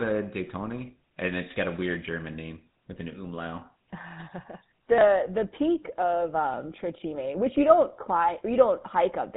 Croda dei Toni, and it's got a weird German name with an umlau. the the peak of um, Tre Cime, which you don't climb, you don't hike up